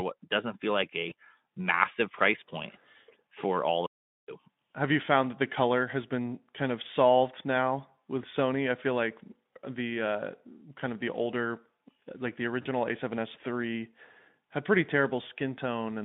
what doesn't feel like a massive price point for all do. Have you found that the color has been kind of solved now with Sony? I feel like the uh, kind of the older, like the original A7S three, had pretty terrible skin tone,